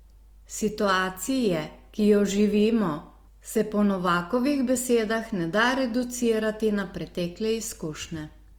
Situacije, ki jo živimo, se po Novakovih besedah ne da reducirati na pretekle izkušnje.